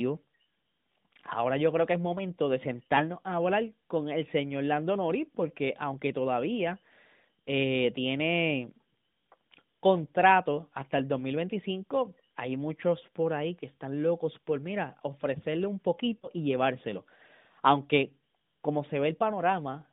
Ahora yo creo que es momento de sentarnos a hablar con el señor Lando Norris, porque aunque todavía eh, tiene contrato hasta el 2025, hay muchos por ahí que están locos por, mira, ofrecerle un poquito y llevárselo. Aunque, como se ve el panorama,